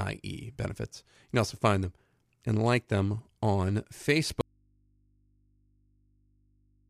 benefits. You can also find them and like them on Facebook reminder